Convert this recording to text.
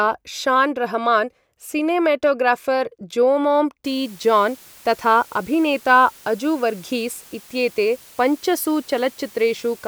शान् Rahman, cinematographer Jomon T. John, तथा अभिनेता अजु वर्घीस् इत्येते पञ्चसु चलच्चित्रेषु